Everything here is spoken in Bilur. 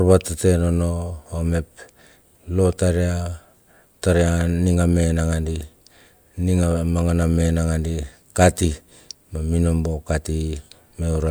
arvateten onno a mep lo tar ia tar ia ninga me nangadi kati minobo kati me ura